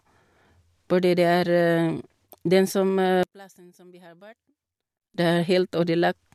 Fordi det er den som plassen som vi har vært, det er helt ødelagt.